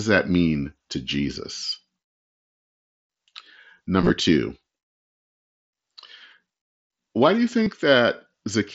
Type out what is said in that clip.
that mean to Jesus? Number two, why do you think that